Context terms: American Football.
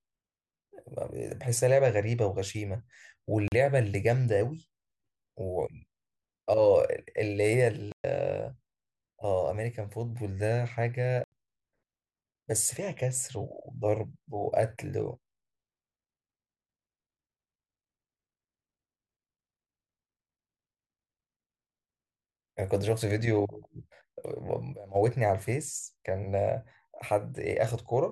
بحسها لعبه غريبه وغشيمه واللعبه اللي جامده قوي و... اه اللي هي ال- اه امريكان فوتبول ده حاجه بس فيها كسر وضرب وقتل و... يعني كنت شفت فيديو موتني على الفيس كان حد ايه اخد كورة